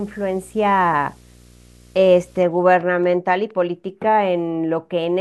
influencia, este, gubernamental y política en lo que en